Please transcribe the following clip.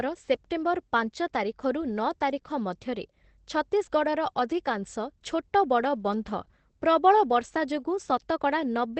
September ପାଞ୍ଚ ତାରିଖରୁ ନଅ ତାରିଖ ମଧ୍ୟରେ ଛତିଶଗଡ଼ର ଅଧିକାଂଶ ଛୋଟ ବଡ଼ ବନ୍ଧ ପ୍ରବଳ ବର୍ଷା ଯୋଗୁଁ ଶତକଡ଼ା ନବେ